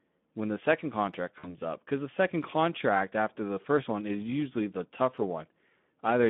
when the second contract comes up because the second contract after the first one is usually the tougher one. Either